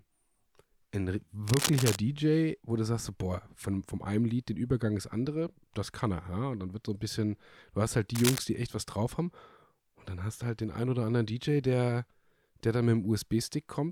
ein wirklicher DJ, wo du sagst, boah, von, vom einem Lied den Übergang ins andere, das kann er. Ja? Und dann wird so ein bisschen, du hast halt die Jungs, die echt was drauf haben dann hast du halt den ein oder anderen DJ, der, der dann mit dem USB-Stick kommt